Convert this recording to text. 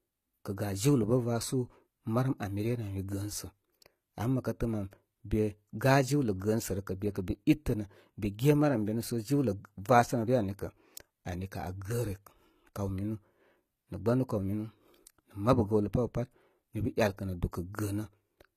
ka ga jiwlə bə vasu marəm ami ryə rə áy gəəsə. Ama məkə təə mən be gá jiwlə gəansə rə kə be kə be itənə be va sə nəm ryə ani kə ay kə aa gərə. Kaw minu nə gbanu kaw minu mabu gəwlə paw pat mi bə ‘yalkə nə dukə gəəmə